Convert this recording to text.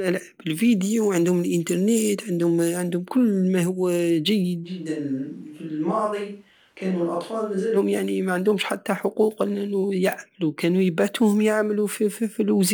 الالعاب الفيديو وعندهم الانترنيت وعندهم- عندهم كل ماهو جيد جدا في الماضي كانو الاطفال مزالهم يعني معندهمش حتى حقوق لانو يعمل وكانو يبعتوهم يعمل في